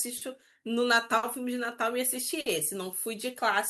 assisto no Natal, filme de Natal, e assisti esse. Não fui de